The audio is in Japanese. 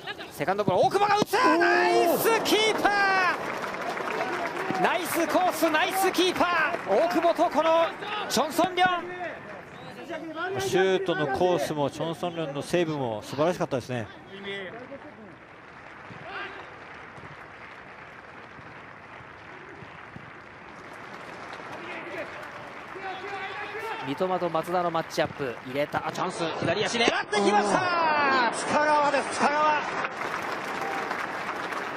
セカンドボール大久保が打つナイスキーパーナイスコースナイスキーパー大久保とこのチョン・ソンリョンシュートのコースもチョン・ソンリョンのセーブも素晴らしかったですね三笘と松田のマッチアップ入れたチャンス左足狙ってきました塚川です塚川